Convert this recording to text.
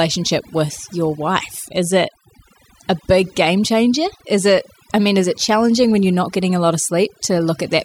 relationship with your wife? Is it a big game changer? Is it I mean, is it challenging when you're not getting a lot of sleep to look at that